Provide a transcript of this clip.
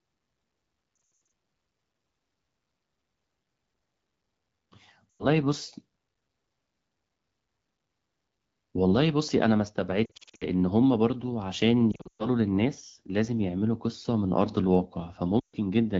والله بص والله بصي أنا ما استبعدش لأن هم برضو عشان يوصلوا للناس لازم يعملوا قصة من أرض الواقع فممكن جدا